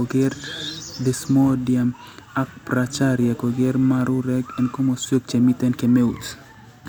kogeer desmodium ak bracharia kogeer marurek en komoswek chemiten kemeut